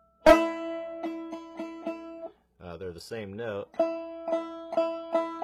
they're the same note,